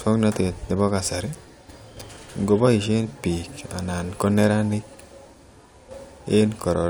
mukswanotet nebo kasari ingeboisien bik anan ingo neranik kobaishien en